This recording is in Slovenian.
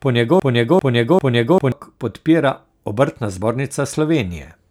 predlog podpira Obrtna zbornica Slovenije.